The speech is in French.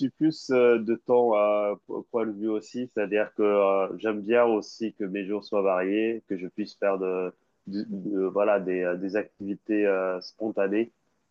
plus euh, de temps à au point de vue aussi, c'est-à-dire que euh, j'aime bien aussi que mes jours soient variés, que je puisse faire de, de- de- voilà, des, euh, des activités euh, spontanées.